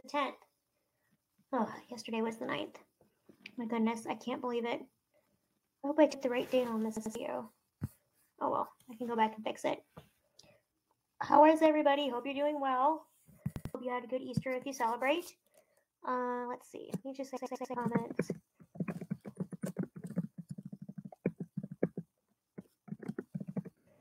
10th. Oh, yesterday was the 9th. My goodness, I can't believe it. I hope I took the right date on this video. Oh well, I can go back and fix it. How is everybody? Hope you're doing well. Hope you had a good Easter if you celebrate. Uh, let's see. Let me just say hi in the comments.